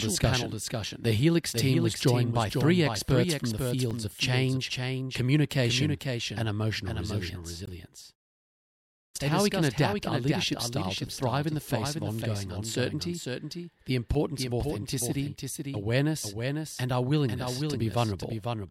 panel discussion, the Heelix team was joined by three experts from the fields of change, communication, and emotional resilience. They how we can adapt our leadership style to thrive in the face of ongoing uncertainty, the importance of authenticity, awareness, and our willingness to be vulnerable.